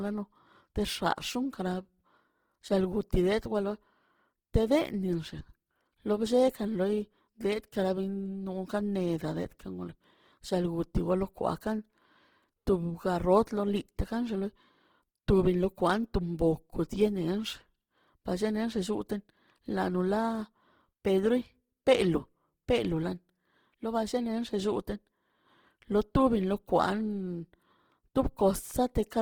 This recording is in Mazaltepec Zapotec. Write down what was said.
kana no bexaꞌ xon gala shalguti de walo te den nixa lo blle kan loi bet kara benꞌ non kaa ned kara bin shalbot tilo lo kwa kan to garrot lo li kan to xili kwan to bo kutienex bellen ne to nxute la lo la pedri pelu pelu la lo ba lle llon nxute lo tubi lo kwan to cosa te kara